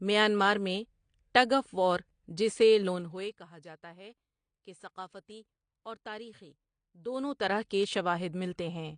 Myanmar میں، tug of war, جسے لون ہوے کہا جاتا ہے، کے ثقافتی اور تاریخی دونوں طرح کے شواہد ملتے ہیں۔